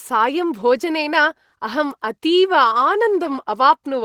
सायं भोजनेन अहम् अतीव आनन्दम् अवाप्नुवम्।